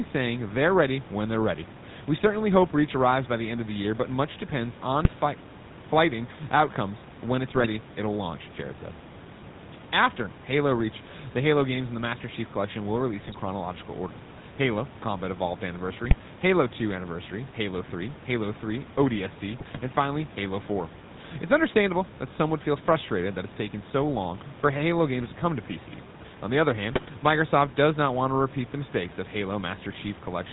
saying they're ready when they're ready. We certainly hope Reach arrives by the end of the year, but much depends on fight. Flighting outcomes. When it's ready, it'll launch, Jarrett said. After Halo Reach, the Halo games in the Master Chief Collection will release in chronological order Halo Combat Evolved Anniversary, Halo 2 Anniversary, Halo 3, Halo 3 ODST, and finally Halo 4. It's understandable that some would feel frustrated that it's taken so long for Halo games to come to PC. On the other hand, Microsoft does not want to repeat the mistakes of Halo Master Chief Collection's